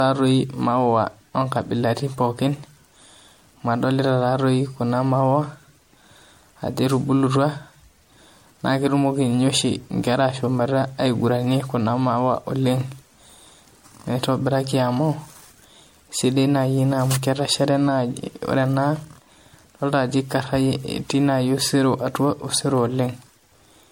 taatoi imaua oonkabilaitin pookin, amu adolita taatoi kuna maua ajo etubulutwa, naa ketumoki ninye oshi inkera aashomoita aiguranie kuna maua oleng'. Nitobiraki amu, esidai naa ene amu ketashare naai, wore enaang idolita ajo ikarayie etii nai osero atua osero oleng'.